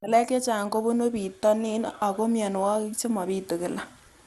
Ng'alek chechang' kopunu pitonin ako mianwogik che mapitu kila